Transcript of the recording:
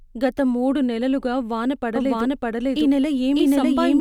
గత మూడు నెలలుగా వాన పడలేదు. ఈ నెల ఏమీ